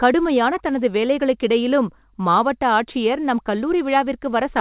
கடுமையான தனது வேலைகளுக்கிடையிலும் மாவட்ட ஆட்சியர் நம் கல்லூரி விழாவிற்கு வர